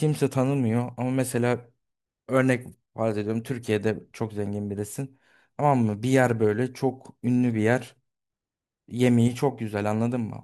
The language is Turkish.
kimse tanımıyor ama mesela örnek farz ediyorum Türkiye'de çok zengin birisin. Tamam mı? Bir yer böyle çok ünlü bir yer. Yemeği çok güzel anladın mı?